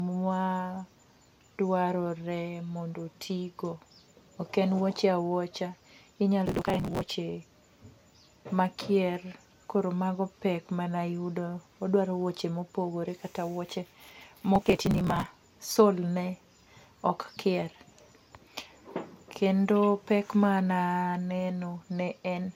mwadwarore mondo oti go ok en wuoche awuocha. Inyalo yudo ka en wuoche makier koro mago pek manayudo, idwaro wuocho mopogore kata wuoche moketi ni ma sol ne ok kier. Kendo opek mananeno en